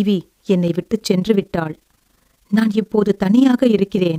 என்னை விட்டுச் சென்று விட்டாள். நான் இப்போது தனியாக இருக்கிறேன்.